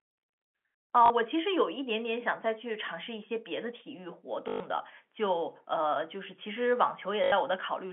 啊，我其实有一点点想再去尝试一些别的体育活动的，就呃，就是其实网球也在我的考虑